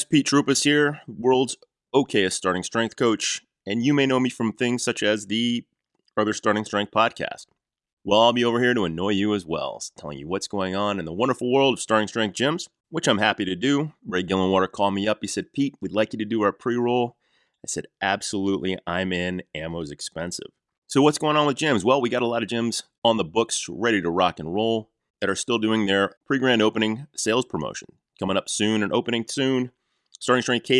Pete Troupos here, world's okayest starting strength coach, and you may know me from things such as the other Starting Strength podcast. Well, I'll be over here to annoy you as well, telling you what's going on in the wonderful world of Starting Strength gyms, which I'm happy to do. Ray Gillenwater called me up. He said, Pete, we'd like you to do our pre roll. I said, Absolutely, I'm in. Ammo's expensive. So, what's going on with gyms? Well, we got a lot of gyms on the books ready to rock and roll that are still doing their pre grand opening sales promotion coming up soon and opening soon. Starting Strength Katy